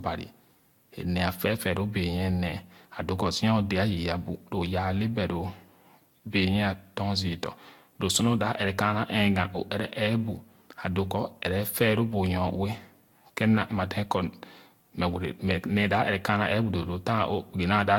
bari e me ah ɛfɛɛfɛɛ loo benyile nee a doo kɔ zia o de a yü abu lo o yaa le beloo benyie tɔn zü dɔ lo sor o dap ɛrɛ kaana ɛɛga o ɛrɛ ɛɛbu a doo kɔ o ɛrɛ efɛɛloo bu o nyoue ken mna ɛmma dee kɔ mɛ wɛrɛ nee dap ɛrɛ kaana ɛɛbu doo lo tan kpugi naa dap